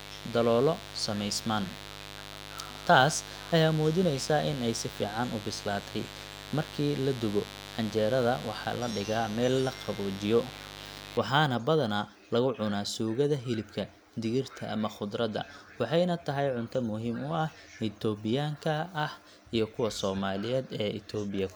daloolo samaysmaan – taas ayaa muujinaysa in ay si fiican u bislaatay. Markii la dubo, canjera-da waxaa la dhigaa meel la qaboojiyo, waxaana badanaa lagu cunaa suugada hilibka, digirta, ama khudradda – waxayna tahay cunto muhiim u ah dadka Itoobiyaanka ah iyo kuwa Soomaaliyeed ee Itoobiya